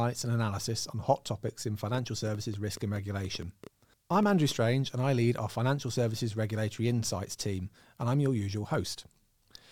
and analysis on hot topics in financial services risk and regulation. I'm Andrew Strange, and I lead our Financial Services Regulatory Insights team, and I'm your usual host.